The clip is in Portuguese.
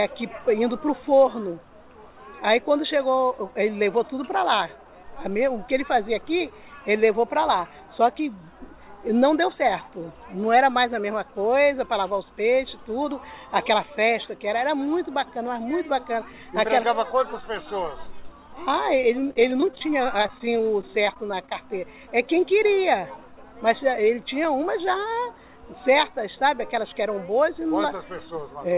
aqui indo para o forno. Aí quando chegou, ele levou tudo para lá. O que ele fazia aqui, ele levou para lá. Só que não deu certo. Não era mais a mesma coisa para lavar os peixes, tudo. Aquela festa que era, era muito bacana, mas muito bacana. E Aquela... quantas pessoas? Ah, ele, ele não tinha assim o certo na carteira. É quem queria. Mas é, ele tinha uma já certas, sabe? Aquelas que eram boas. E Quantas pessoas, mais